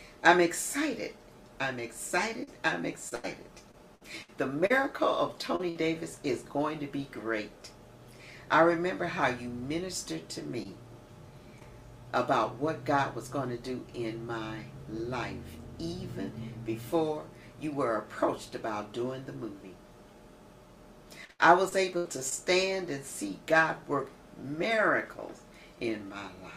I'm excited. I'm excited. I'm excited. The miracle of Tony Davis is going to be great. I remember how you ministered to me about what God was going to do in my life, even before you were approached about doing the movie. I was able to stand and see God work miracles in my life